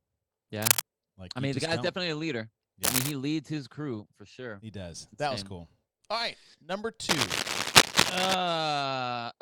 Yeah. Like I mean, the guy's don't. definitely a leader. Yeah. I mean, he leads his crew for sure. He does. That was cool. All right, number two. Uh,